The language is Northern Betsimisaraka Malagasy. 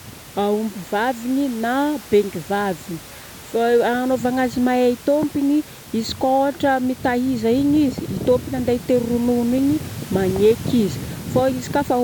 aomby vaviny na bêngy vaviny. fô agnanôvagnazy mahay tômpony. izy kôa ôhatra mitaiza igny izy.I tômpony andeha itery ronono igny magneky izy. Fô izy kôa fa